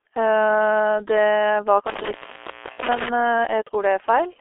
Det var jeg tror det er feil.